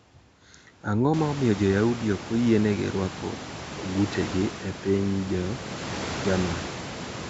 Ang`o ma omiyo Joyaudi ok oyienegi ruako ogutegi e piny Jo Jerman?